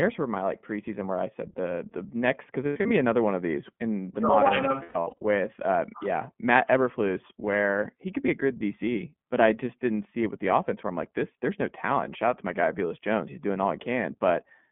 Bears were my like preseason where I said the the next because there's gonna be another one of these in the Carolina. modern NFL with uh yeah Matt Eberflus where he could be a good DC but I just didn't see it with the offense where I'm like this there's no talent shout out to my guy Velus Jones he's doing all he can but